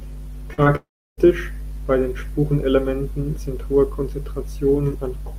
Charakteristisch bei den Spurenelementen sind hohe Konzentrationen an